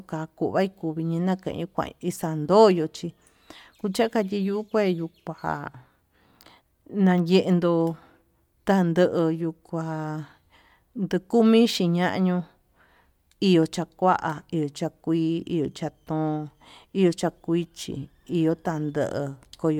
kakuvi kani keni xandoyo, achi kuchakua chi yuu kuyu kua nayendo kandoyo kua ndukumi xhiñañu iho chakua iho chakuii chatón iho cha kuichi iho tando'o